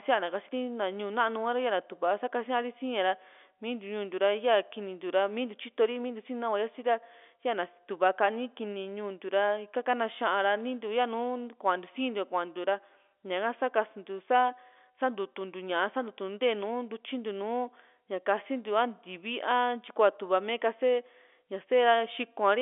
siía´na kasiri na ñuu nanu ha´ar yana tu´va sakasíari sísia´ra mintiu ñuu ntiu ra ya kini ntiu ra mintiu tyito ri mintiu sinahua yasiri´ra ya´na tu´va kani ñuu ntiu ra ika kana xa´an ra nintiu yanu kuantiu siintiu kuantiu ra ñaka sakasuntiu sa santutuntiu ña´a saa ntee nùù ntutyi nùù ña kasintiu´a ntivi a ntyikua tu´va me kase ña sae xiko´a